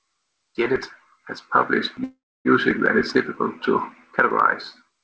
Gennet has published music that is difficult to categorize.